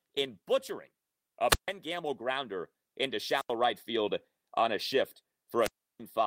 in butchering a Ben Gamel grounder into shallow right field on a shift for